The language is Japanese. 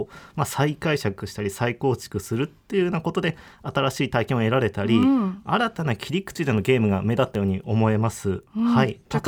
まあ、再解釈したり再構築するっていうようなことで新しい体験を得られたり、うん、新たな切り口でのゲームが目立ったように思えます。うん、はい、か